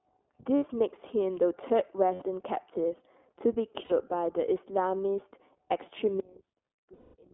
this makes him the third Western captive to be killed by the Islamist extremist group in